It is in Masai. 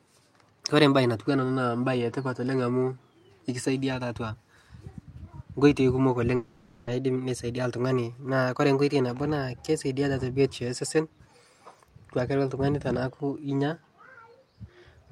Ore embaye natiunaa an naa embaye etipat oleng amuu ekidsaidia tiatu nkoitoi kumok oleng naidim neisaidia iltungani naa kore nkoitoi nabo naa keisaidia tiatu biotisho osesen duake lo ltungani teneaku inya.